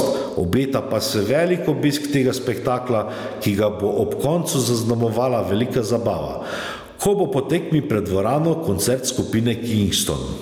obeta pa se velik obisk tega spektakla, ki ga bo ob koncu zaznamovala velika zabava, ko bo po tekmi pred dvorano koncert skupine Kingston.